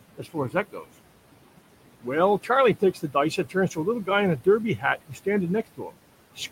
as far as that goes. Well, Charlie takes the dice and turns to a little guy in a derby hat who's standing next to him